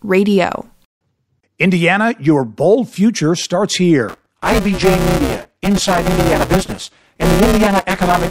Radio. Indiana, your bold future starts here. IBJ Media, Inside Indiana Business and the Indiana Economic